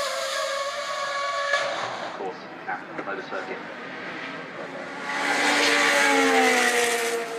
motorcycle. circuit.